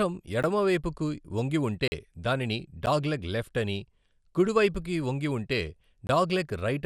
ఎడమవైపుకు వంగి ఉంటే దానిని 'డాగ్లెగ్ లెఫ్ట్' అని, కుడివైపుకు వంగి ఉంటే 'డాగ్లెగ్ రైట్'